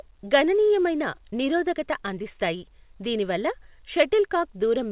గణనీయమైన నిరోధకత అందిస్తాయి, దీనివల్ల షటిల్ కాక్ దూరం